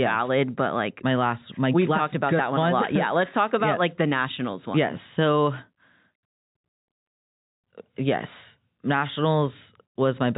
invalid yes. but like my last my we've last talked about that one, one, a lot yeah let's talk about yes. like the nationals one yes so yes nationals was my